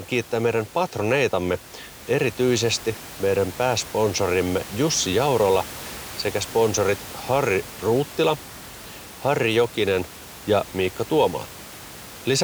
kiittää meidän patroneitamme, erityisesti meidän pääsponsorimme Jussi Jaurola sekä sponsorit Harri Ruuttila, Harri Jokinen ja Miikka Tuomola.